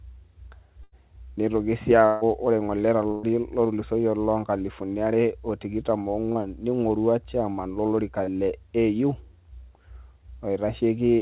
Nitoki si aaku ore ng'ole tolari otulusoyie lonkalifuni are otikitam ong'uan, ning'orua chairman lolorika le AU, oitasheki